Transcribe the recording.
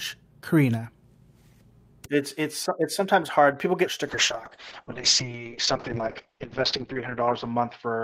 Karina. It's it's it's sometimes hard. People get sticker shock when they see something like investing three hundred dollars a month for